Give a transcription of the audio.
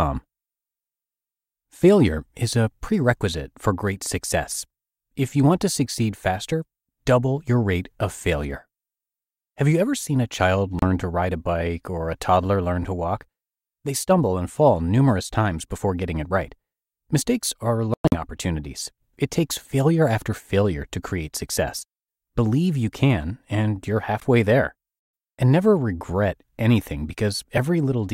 Failure is a prerequisite for great success. If you want to succeed faster, double your rate of failure. Have you ever seen a child learn to ride a bike or a toddler learn to walk? They stumble and fall numerous times before getting it right. Mistakes are learning opportunities. It takes failure after failure to create success. Believe you can, and you're halfway there. And never regret anything because every little